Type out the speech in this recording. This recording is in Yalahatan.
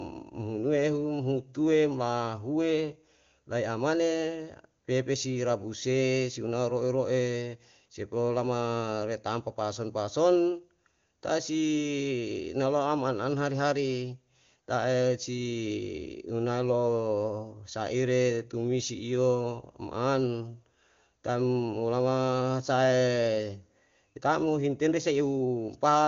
hunuwe hu hutwe mahuwe lai amane pepesi rapuse sinoro'e ro'e sepo lama retmapa pason pason, tae si nalou am an hari hari tae si unalo saeire tumisi iyo um an atm olama saetam mo, hintende sae u